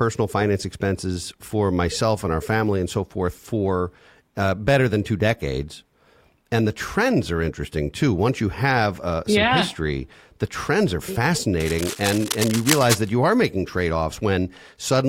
personal finance expenses for myself and our family and so forth for uh, better than two decades and the trends are interesting too. Once you have uh, some yeah. history, the trends are fascinating, and and you realize that you are making trade offs when suddenly